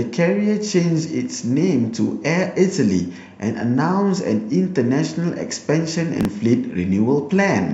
Carrier changed its name to Air Italy and announced an international expansion and fleet renewal plan